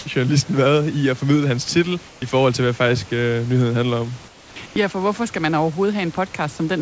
journalisten været i at formidle hans titel i forhold til, hvad faktisk øh, nyheden handler om? Ja, for hvorfor skal man overhovedet have en podcast som den